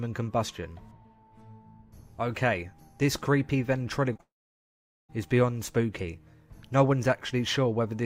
combustion. Okay, this creepy ventriloquist is beyond spooky. No one's actually sure whether